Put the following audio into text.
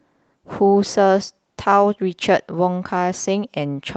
Hu Tsu Tau Richard Wong Kan Seng and